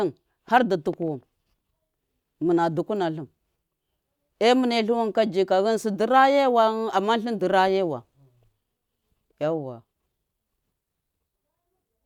har dɨ tɨkɨwɨn mɨna dukunatlɨn, e mɨne tluwɨn ka jika ghɨnsɨ dɨrayewan ama tlɨn dɨ rayewan, yauwa,